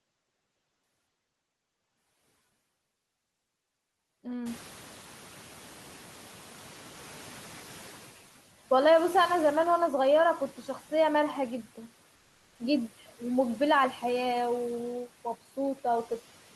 امم والله بص انا زمان وانا صغيره كنت شخصيه مرحه جدا جدا ومقبله على الحياه ومبسوطه وكده